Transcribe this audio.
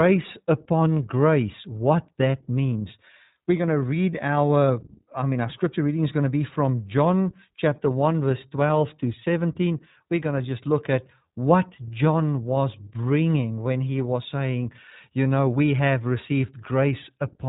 grace upon grace, what that means. We're going to read our I mean, our scripture reading is going to be from John chapter 1, verse 12 to 17. We're going to just look at what John was bringing when he was saying, you know, we have received grace